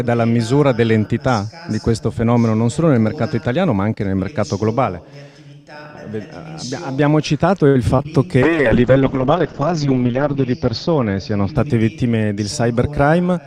dà la misura dell'entità di questo fenomeno non solo nel mercato italiano ma anche nel mercato globale. Abbiamo citato il fatto che a livello globale quasi un miliardo di persone siano state vittime del cybercrime